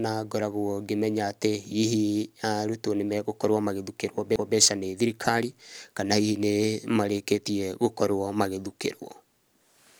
ngoragũo ngĩmenya atĩ hihi arũtwo nĩmagũkorũo magĩthukĩrũo mbeca nĩ thirikari kana ni marĩkĩtie gũkorwo magĩthũkĩrwo.